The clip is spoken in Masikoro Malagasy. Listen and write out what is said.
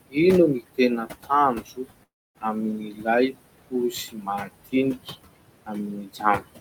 Ino gny tena tanjo amin'ilay posy madiniky amy jeans?